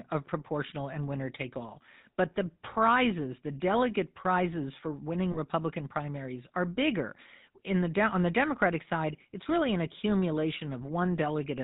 of proportional and winner take all. But the prizes, the delegate prizes for winning Republican primaries are bigger. In the on the Democratic side, it's really an accumulation of one delegate